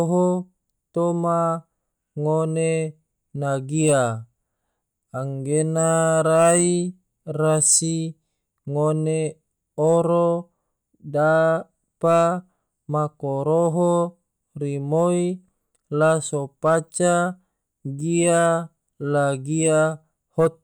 toma ngone na gia, anggena rai rasi ngone oro dapa ma koroho rimoi la so paca gia la gia